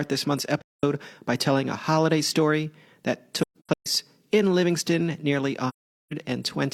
this month's episode by telling a holiday story that took place in Livingston nearly 120